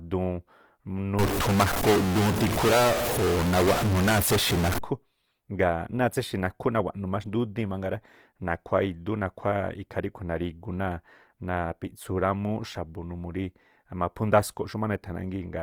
duun, nuthu makooꞌ duun tikhu rááꞌ o̱ nawaꞌnu náa̱ tséxi̱ nakhú, ngaa̱ náa̱ tséxi̱ nakhú nawaꞌnu̱ má xndudiin mangaa rá, nakhuáá idú nakhuáá ikhaa rí̱khu̱ na̱ri̱gu náa̱- náa̱- napiꞌtsu rámúúꞌ xa̱bu̱ numuu rí maphú ndasko̱ꞌ xúmá rí ne̱tha̱ nángii̱. Ngaa̱